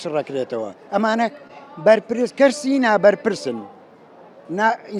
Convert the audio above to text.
چڕەکرێتەوە ئەمانە بەرپرس کەسی نابەرپرسن ئینسانی